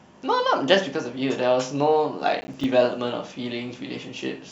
no not just because of you there was no like development or feelings relationships